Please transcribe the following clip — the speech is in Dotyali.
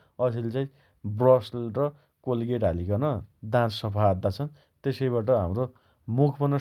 । अचेलचाइ ब्रस र कोल्गेट हालीकन दात सफा अद्दा छन् । तेसइबट हम्रो मुखपन